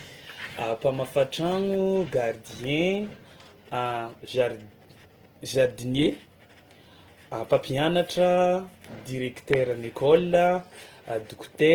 A mpamafa tragno, gardien, jar- jardinier, a mpampianatra, direkteran'ny école a, a